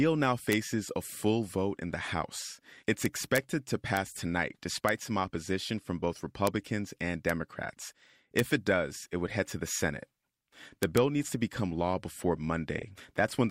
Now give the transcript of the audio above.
now faces a full vote in the House. It's expected to pass tonight, despite some opposition from both Republicans and Democrats. If it does, it would head to the Senate. The bill needs to become law before Monday. That's when